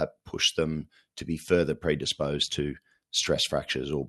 that push them to be further predisposed to stress fractures or